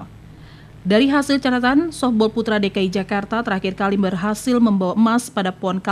Dari hasil catatan, softball putra DKI Jakarta terakhir kali berhasil membawa emas pada Pon